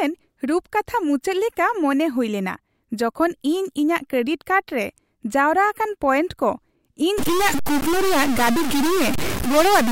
ᱨᱩᱯᱠᱟᱛᱷᱟ ᱢᱩᱪᱟᱹᱫ ᱞᱮᱠᱟ ᱢᱚᱱᱮ ᱦᱩᱭ ᱞᱮᱱᱟ ᱡᱚᱠᱷᱚᱱ ᱤᱧ ᱤᱧᱟᱹᱜ ᱠᱨᱮᱰᱤᱴ ᱠᱟᱨᱰ ᱨᱮ ᱡᱟᱣᱨᱟ ᱟᱠᱟᱱ ᱯᱚᱭᱮᱱᱴ ᱠᱚ ᱤᱧ ᱤᱧᱟᱹᱜ ᱠᱩᱠᱢᱩ ᱨᱮᱭᱟᱜ ᱜᱟᱹᱰᱤ ᱠᱤᱨᱤᱧᱮ ᱜᱚᱲᱚ ᱟᱹᱫᱤᱧ